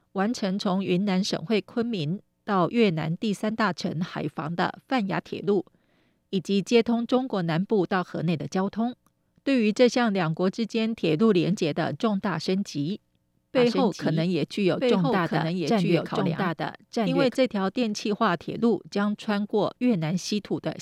完成从云南省会昆明到越南第三大城海防的泛亚铁路，以及接通中国南部到河内的交通。对于这项两国之间铁路连结的重大升级。”背后可能也具有重大的战略考量，因为这条电气化铁路将穿过越南稀土的